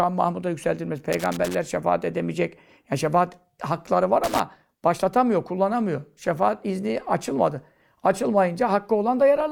Mahmud'a yükseltilmez. Peygamberler şefaat edemeyecek. Yani şefaat hakları var ama başlatamıyor, kullanamıyor. Şefaat izni açılmadı. Açılmayınca hakkı olan da